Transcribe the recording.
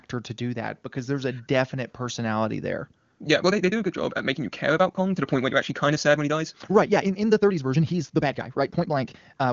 to do that because there's a definite personality there. Yeah, well they, they do a good job at making you care about Kong to the point where you're actually kind of sad when he dies. Right, yeah, in in the 30s version, he's the bad guy, right? Point blank. Uh,